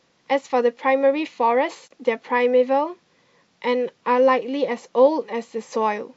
as for the primary forest they're primeval and are likely as old as the soil